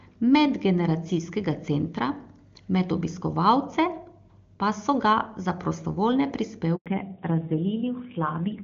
medgeneracijskega centra, med obiskovalce pa so ga za prostovoljne prispevke razdelili v slabi